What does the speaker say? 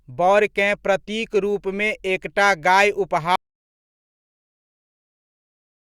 बरकेँ प्रतीक रूपमे एकटा गाए उपहारस्वरुप